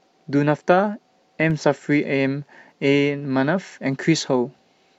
Du Nanfa M Saffri Am A Manaf and Chris Ho